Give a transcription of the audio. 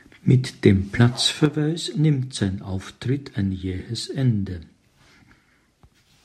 Mit dem Platzverweis nimmt sein Auftritt ein jähes Ende.